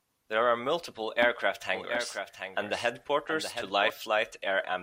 There are multiple aircraft hangers and the headquarters to Life Flight air